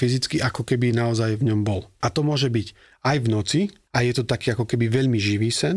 fyzicky, ako keby naozaj v ňom bol. A to môže byť aj v noci, a je to taký ako keby veľmi živý sen,